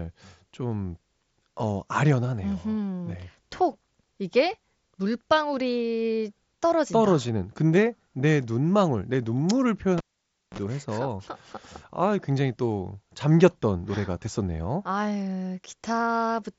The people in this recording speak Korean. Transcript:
좀 어, 아련하네요. 네. 톡 이게 물방울이 떨어진다. 떨어지는. 근데 내 눈망울, 내 눈물을 표현한 해서 아 굉장히 또 잠겼던 노래가 됐었네요. 아유 기타부터